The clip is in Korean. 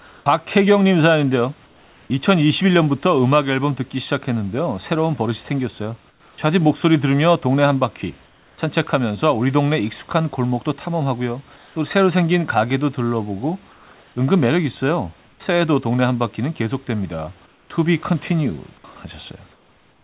박혜경님 사연인데요. 2021년부터 음악 앨범 듣기 시작했는데요. 새로운 버릇이 생겼어요. 좌디 목소리 들으며 동네 한 바퀴 산책하면서 우리 동네 익숙한 골목도 탐험하고요. 또 새로 생긴 가게도 둘러보고 은근 매력 있어요. 새해도 동네 한 바퀴는 계속됩니다. To be continued 하셨어요.